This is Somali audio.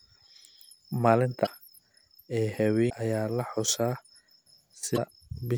Maalinta ee haweenka ayaa la xusaa